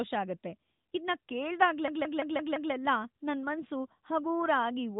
ಆಗತ್ತೆ. ಇದ್ನ ಕೇಳ್ದಾಗ್ಲೆಲ್ಲ ನನ್‌ ಮನ್ಸು ಹಗೂರ ಆಗಿ